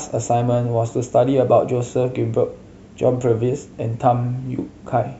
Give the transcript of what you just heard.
assignment was to study about Joseph Grimberg John Purvis and Tham Yui Kai